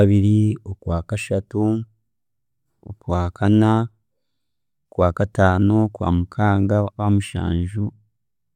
okw'akashatu, okw'akana, okw'akataano, okw'amukaaga, okw'amushanju,